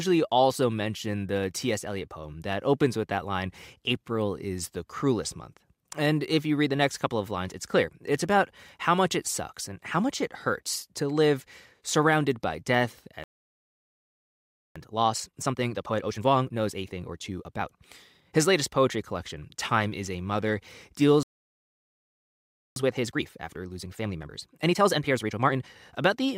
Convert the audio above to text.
usually also mention the T.S. Eliot poem that opens with that line April is the cruelest month. And if you read the next couple of lines, it's clear. It's about how much it sucks and how much it hurts to live surrounded by death and loss, something the poet Ocean Vuong knows a thing or two about. His latest poetry collection, Time is a Mother, deals with his grief after losing family members. And he tells NPR's Rachel Martin about the